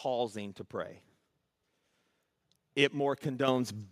pausing to pray, it more condones